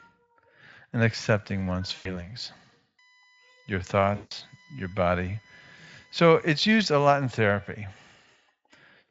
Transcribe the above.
and accepting one's feelings, your thoughts, your body. So it's used a lot in therapy